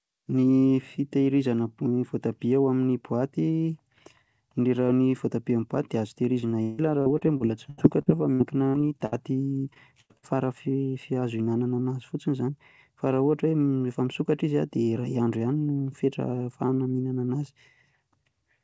Ny fitahirizana ny voatabia ao amin'ny boaty ny raha ny voatabia amy boaty dia azo tehirizina ela raha ohatra ka mbola tsy nisokatra fa miankina amin'ny daty daty fara fy farany azo hinana an'azy fotsiny izany, fa raha ohatra hoe efa nisokatra izy izany dia iray andro eo izany no fetra ahafahana mihinana an'azy